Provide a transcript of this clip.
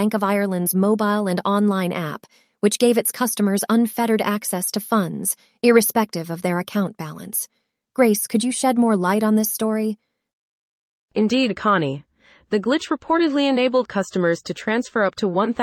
Bank of Ireland's mobile and online app, which gave its customers unfettered access to funds, irrespective of their account balance. Grace, could you shed more light on this story? Indeed, Connie. The glitch reportedly enabled customers to transfer up to 1,000